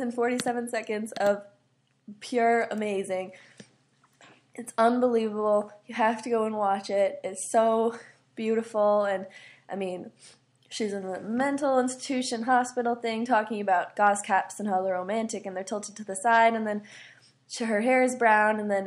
and 47 seconds of pure amazing. It's unbelievable. You have to go and watch it. It's so beautiful, and I mean, she's in the mental institution hospital thing talking about gauze caps and how they're romantic and they're tilted to the side and then she, her hair is brown and then